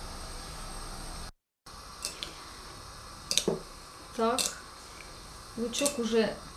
Так, лучок уже